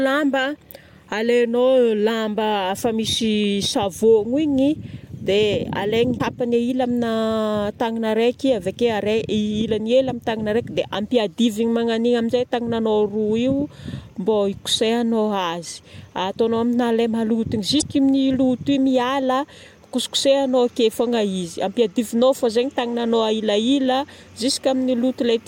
lamba, alaignao lamba afa misy savono igny dia alaigna tapany ahila amina tagnana araiky, avake arai- i ilany hely amin'ny tagnana araiky dia ampiadivigna magnany eo amin'izay tagnananao roa io mba hikosehagnao azy. Ataonao amina le maloto igny jusque igny loto igny miala kosikosehagnao ake fogna izy. Ampiadivignao fô zagny tagnananao ahilahila jusque amin'ily loto ilay